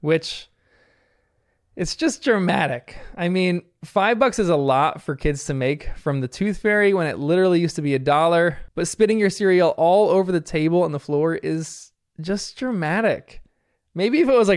which it's just dramatic. I mean, five bucks is a lot for kids to make from the tooth fairy when it literally used to be a dollar, but spitting your cereal all over the table and the floor is just dramatic. Maybe if it was like